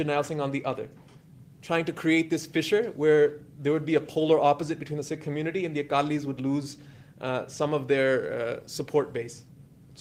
Jarnail Singh on the other, trying to create this fissure where there would be a polar opposite between the Sikh community and the Akalis would lose uh, some of their uh, support base.